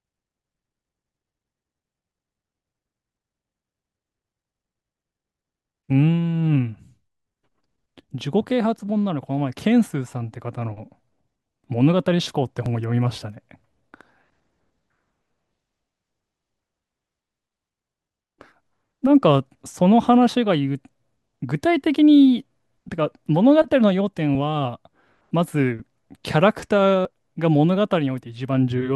ーん。自己啓発本ならこの前、ケンスーさんって方の物語思考って本を読みましたね。なんか、その話が言う具体的に、てか物語の要点は、まずキャラクターが物語において一番重要